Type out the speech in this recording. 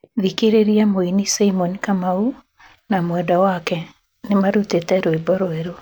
Thikĩrĩria, Mũini Simon Kamau na mwendwa wake nĩmarutĩte rwĩmbo rwerũ